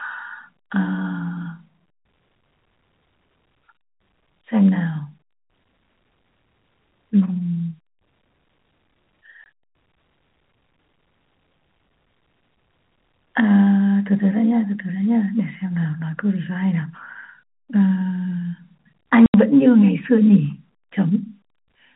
À, xem nào. Ừ. À, từ từ đã nha, từ từ đã nha, để xem nào, nói câu gì cho hay nào. À, anh vẫn như ngày xưa nhỉ, chấm.